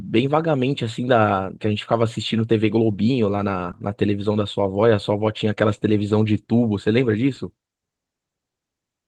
bem vagamente, assim, da que a gente ficava assistindo TV Globinho lá na, na televisão da sua avó, e a sua avó tinha aquelas televisão de tubo, você lembra disso?